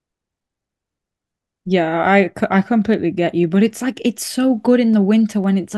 Yeah, I c- I completely get you, but it's like it's so good in the winter when it's